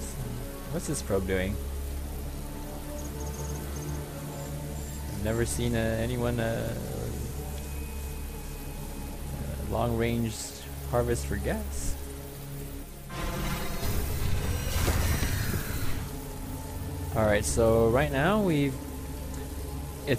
What's this probe doing? I've never seen uh, anyone uh, uh, long-range harvest for gas. Alright, so right now we... have